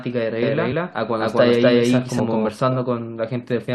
y reglas, a cuando estás ahí quizás como conversando con la gente del final